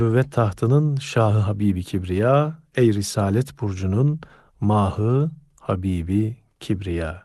nübüvvet tahtının şahı Habibi Kibriya, ey risalet burcunun mahı Habibi Kibriya.